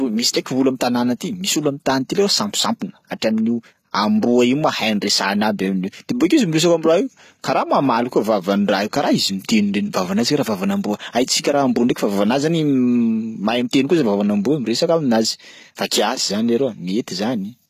ol- misy ndraiky olo am'tanana ty, misy olo am'tany ty leroa samposampona hatramin'io amboa io ma hainy resahana aby amin'io de bakeo izy miresaka am'raha io karaha mamaly koa vavan'raha io, karaha izy miteny reny vavanazy ary vavan'amboa, ay tsy karaha amboa ndraiky fa vavanazy zany mahay miteny koa zany vavan'amboa miresaka aminazy, fa kiasy zany leroa mety zany.